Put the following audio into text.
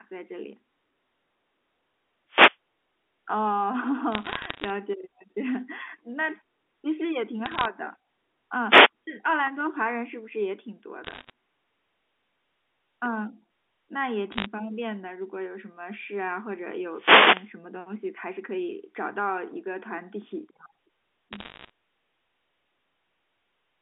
在这里？哦，了解了解。那其实也挺好的。嗯，这奥兰多华人是不是也挺多的？嗯，那也挺方便的。如果有什么事啊，或者有看什么东西，还是可以找到一个团体。